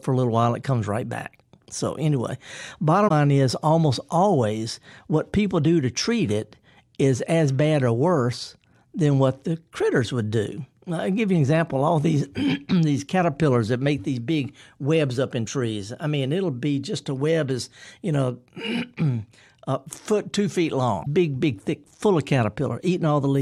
for a little while. It comes right back. So, anyway, bottom line is almost always what people do to treat it is as bad or worse than what the critters would do. I'll give you an example. All these these caterpillars that make these big webs up in trees. I mean, it'll be just a web is you know a foot, two feet long, big, big, thick, full of caterpillar, eating all the leaves.